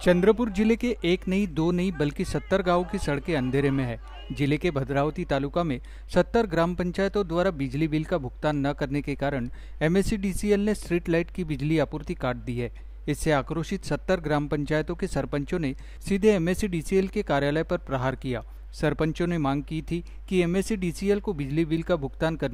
चंद्रपुर जिले के एक नहीं दो नहीं बल्कि सत्तर गांव की सड़कें अंधेरे में है जिले के भद्रावती तालुका में सत्तर ग्राम पंचायतों द्वारा बिजली बिल का भुगतान न करने के कारण एमएससीडीसीएल ने स्ट्रीट लाइट की बिजली आपूर्ति काट दी है इससे आक्रोशित सत्तर ग्राम पंचायतों के सरपंचों ने सीधे एमएससीडीसीएल के कार्यालय पर प्रहार किया सरपंचों ने मांग की थी कि एमएससीडीसीएल को बिजली बिल का भुगतान करने